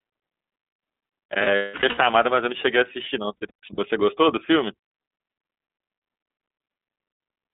É, eu vi a chamada, mas eu não cheguei a assistir, não. Você, você gostou do filme?